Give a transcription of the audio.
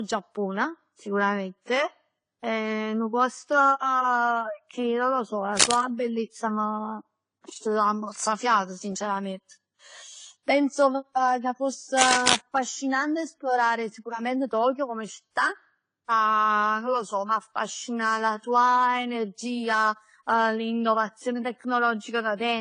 Giappon, sicuramente. È 'nu posto che non lo so, ha la sua bellezza, ma mozzafiato sincerament. Penso ca foss affascinante sicuramente Tokyo come città, non lo so, m'affascina la sua energia, l'innovazione tecnologica ca